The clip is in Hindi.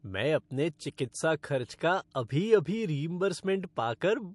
मैं अपने चिकित्सा खर्च का अभी अभी रीइंबर्समेंट पा कर